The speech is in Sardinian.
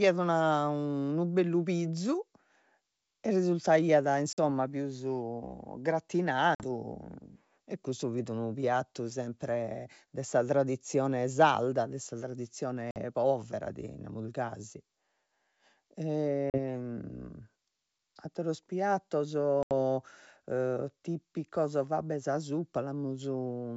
una unu bellu pizu e resultaiat insomma pius gratinadu, e custu fit unu piattu sempre de sa tradizione sarda, de sa tradizione povera si namus gasi, atteros piattos e tipicos, va be' sa suppa l'amus